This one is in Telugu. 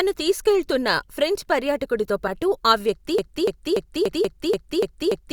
తను తీసుకెళ్తున్న ఫ్రెంచ్ పర్యాటకుడితో పాటు ఆ వ్యక్తి గురయ్యాడు.